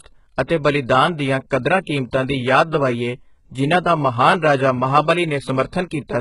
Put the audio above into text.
ਅਤੇ ਬਲੀਦਾਨ ਦੀਆਂ ਕਦਰਾਂ ਕੀਮਤਾਂ ਦੀ ਯਾਦ ਦਿਵਾਈਏ ਜਿਨ੍ਹਾਂ ਦਾ ਮਹਾਨ ਰਾਜਾ ਮਹਾਬਲੀ ਨੇ ਸਮਰਥਨ ਕੀਤਾ